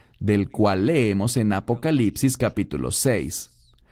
del cual leemos en Apocalipsis capítulo 6.